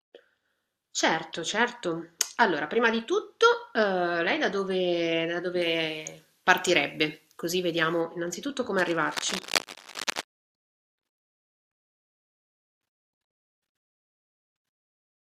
Certo, certo. Allora, prima di tutto, eh, lei da dove, da dove partirebbe? Così vediamo innanzitutto come arrivarci.